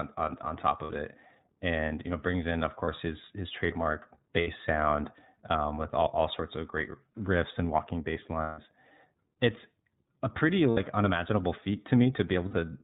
on, on, on top it, and you know brings in, of course, his his trademark bass sound um, with all, all sorts of great riffs and walking bass lines. It's a pretty like unimaginable feat to me to be able to